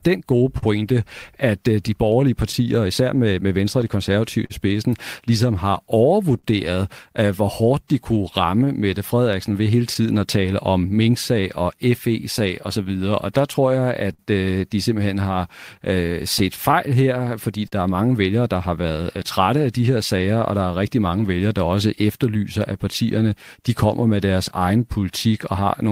den gode pointe, at øh, de borgerlige partier, især med, med Venstre og de konservative, konservativ spidsen, ligesom har overvurderet, øh, hvor hårdt de kunne ramme Mette Frederiksen ved hele tiden at tale om Mink-sag og FE-sag osv. Og der tror jeg, at øh, de simpelthen har øh, set fejl her, fordi der er mange vælgere, der har været øh, trætte af de her sager, og der er rigtig mange vælgere, der også efterlyser, at partierne de kommer med deres egen politik og har